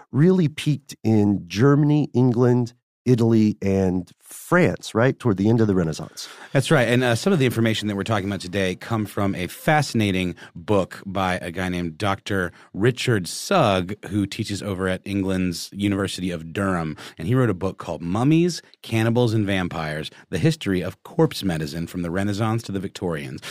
really peaked in Germany, England, Italy and France, right, toward the end of the Renaissance. That's right. And uh, some of the information that we're talking about today come from a fascinating book by a guy named Dr. Richard Sugg, who teaches over at England's University of Durham. And he wrote a book called Mummies, Cannibals, and Vampires The History of Corpse Medicine from the Renaissance to the Victorians.